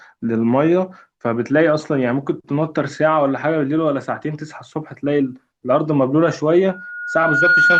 للمية فبتلاقي اصلا يعني ممكن تنطر ساعة ولا حاجة بالليل ولا ساعتين تصحى الصبح تلاقي ال- الارض مبلولة شوية ساعة بالظبط الشمس